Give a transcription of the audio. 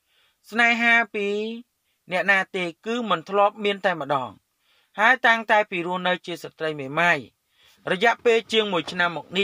ស្នេហាពីអ្នកណាទេគឺមិនធ្លាប់មាន តែម្ដងហើយតាំងតែពីរស់នៅជាស្ត្រីមេម៉ាយរយៈពេលជាង1ឆ្នាំមកនេ